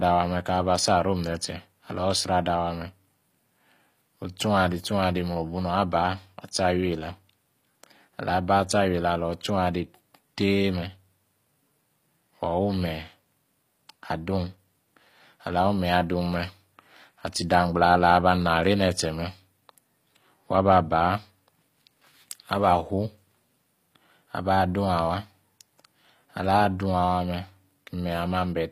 me aka aba si arom ne tse, alor sradawa me, wu tsunde tsunde me, wubu hang aba ba atsi ava yela. Ala ba tsi awi yela, alung its ung ade tei me, wa war i menys adyng. Ala wu inenyi adung me wawy imany, adung me, atsi ndangbala alaba na ke hetche me wa ba baa abafu aba dung ala dung awa me, aki menyi ume abesta,